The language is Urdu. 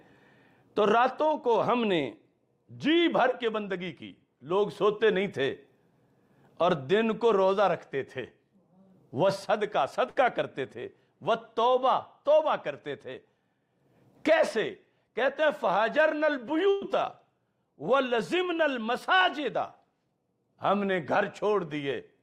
تو راتوں کو ہم نے جی بھر کے بندگی کی لوگ سوتے نہیں تھے اور دن کو روزہ رکھتے تھے وہ صدقہ صدقہ کرتے تھے وہ توبہ توبہ کرتے تھے کیسے کہتے ہیں نل بوتا وہ لذم نل ہم نے گھر چھوڑ دیے